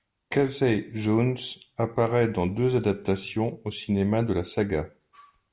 Casey Jones apparaît dans deux adaptations au cinéma de la saga.